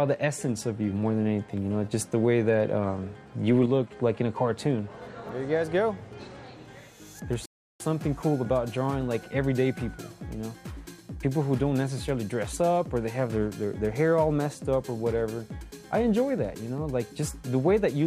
the essence of you more than anything, you know, just the way that um, you would look like in a cartoon. There you guys go. There's something cool about drawing like everyday people, you know? people who don't necessarily dress up or they have their, their, their hair all messed up or whatever. I enjoy that, you know, like just the way that you